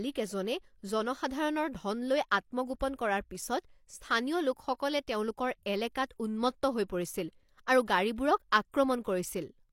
মালিক এজনে জনসাধাৰণৰ ধন লৈ আত্মগোপন কৰাৰ পিছত স্থানীয় লোকসকলে তেওঁলোকৰ এলেকাত উন্মত্ত হৈ পৰিছিল আৰু গাড়ীবোৰক আক্ৰমণ কৰিছিল।